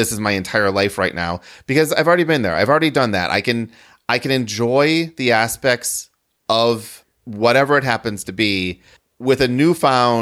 this is my entire life right now because i've already been there i've already done that i can i can enjoy the aspects of whatever it happens to be with a newfound